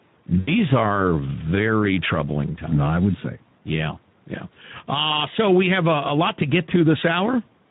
These are very troubling times. I would say. Yeah, yeah. Uh, so we have a, a lot to get to this hour.